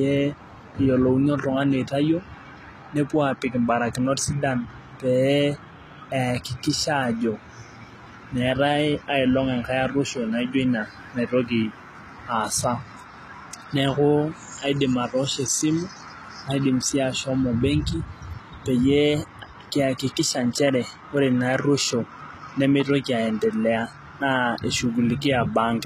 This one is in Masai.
peyiolouni oltungani aitawuo nepuo apik mbarikinot sidain piiakikisha ajo meetae ai toki naijo ina natoki ataasa, na kaidim atoosho esimu naitoki peyie kihakikisha nchere ore inaaruoisho mitoki aasa eshugulikia bank